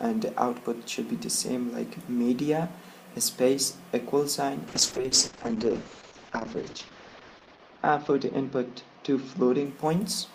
and the output should be the same like media space equal sign space and the average uh, for the input two floating points